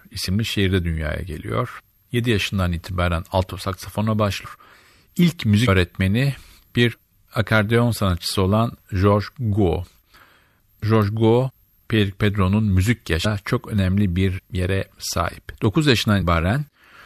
isimli şehirde dünyaya geliyor. 7 yaşından itibaren alto saksafona başlıyor. İlk müzik öğretmeni bir akordeon sanatçısı olan George Go. George Go, Pierre Pedro'nun müzik yaşamında çok önemli bir yere sahip. 9 yaşından itibaren